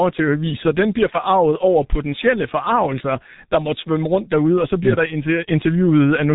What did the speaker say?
avis, så den bliver forarvet over potentielle forarvelser, der måtte svømme rundt derude, og så bliver mm. der interviewet